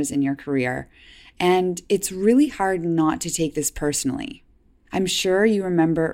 in your career, and it's really hard not to take this personally. I'm sure you remember